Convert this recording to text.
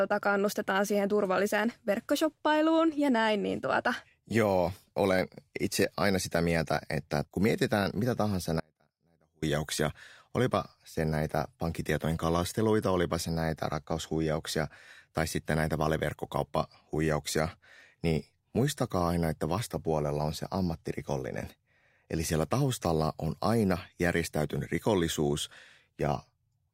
tota, kannustetaan siihen turvalliseen verkkoshoppailuun ja näin. Niin tuota. Joo, olen itse aina sitä mieltä, että kun mietitään mitä tahansa huijauksia, olipa se näitä pankkitietojen kalasteluita, olipa se näitä rakkaushuijauksia tai sitten näitä valiverkkokauppahuijauksia, niin muistakaa aina, että vastapuolella on se ammattirikollinen. Eli siellä taustalla on aina järjestäytynyt rikollisuus ja